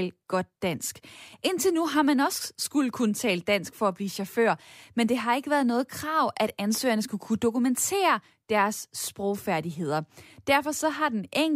godt dansk. Indtil nu har man også skulle kunne tale dansk for at blive chauffør, men det har ikke været noget krav, at ansøgerne skulle kunne dokumentere deres sprogfærdigheder. Derfor så har den enkelte